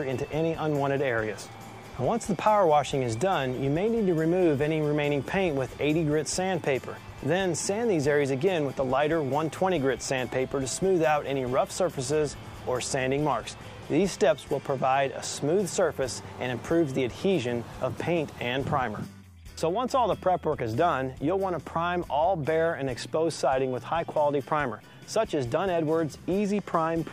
into any unwanted areas. once the power washing is done, you may need to remove any remaining paint with 80 grit sandpaper. Then sand these areas again with the lighter 120 grit sandpaper to smooth out any rough surfaces or sanding marks. These steps will provide a smooth surface and improves the adhesion of paint and primer. So once all the prep work is done, you'll want to prime all bare and exposed siding with high quality primer, such as Dunn Edwards EZ-Prime